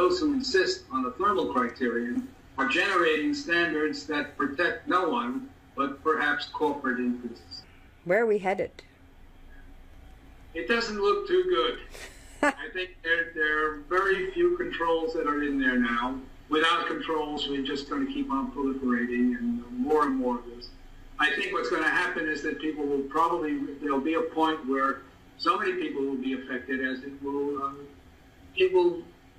Those who insist on the thermal criterion are generating standards that protect no one, but perhaps corporate interests. Where are we headed? It doesn't look too good. I think there, there are very few controls that are in there now. Without controls, we're just going to keep on proliferating and more and more of this. I think what's going to happen is that people will probably, there'll be a point where so many people will be affected as it will, uh, it will